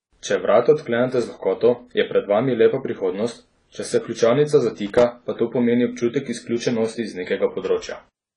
Če vrata odklenete z lahkoto, je pred vami lepa prihodnost, če se ključavnica zatika, pa to pomeni občutek izključenosti z nekega področja.